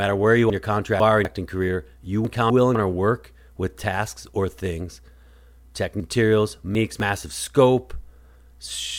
matter where you are in your contracting career, you will encounter work with tasks or things, techniques, materials, massive scope, sh-